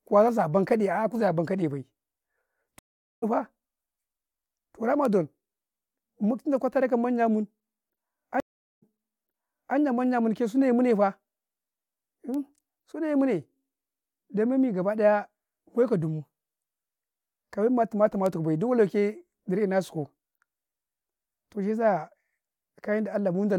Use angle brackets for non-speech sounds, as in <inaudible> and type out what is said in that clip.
waya kasu a banka ɗee a'ah waya kasu a banka ɗe bay, to donfaa, toh mara don ,mudtundakuka taruka manya, anya mun su nemune faa, <hesitation> su ne mune domin min gaba ɗ aya eh ka dumuu kayat dama tama tuku bay, dulakke dar'3ye na suko, toh shi yasa tsakani da allah mun